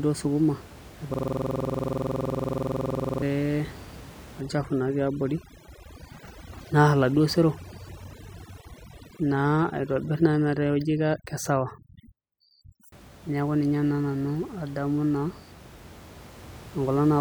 sukuma okchafua tiabori naar oladuo sero metaa eijo kesawa neaku ninue na nanu adamu na enkolong naapa